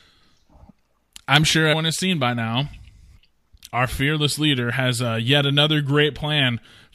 I'm sure everyone has seen by now our fearless leader has uh, yet another great plan